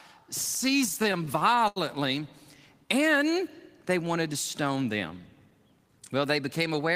seize them violently, and they wanted to stone them. Well, they became aware